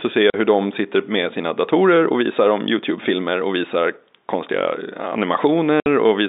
så ser jag hur de sitter med sina datorer och visar om YouTube-filmer och visar konstiga animationer och